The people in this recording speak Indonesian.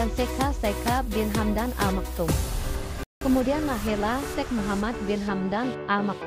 dan Sheikh Saika bin Hamdan Al-Maktum. Kemudian lahirlah Sheikh Muhammad bin Hamdan Al-Maktum